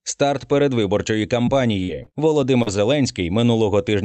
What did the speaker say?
Старт передвиборчої кампанії Володимир Зеленський минулого тижня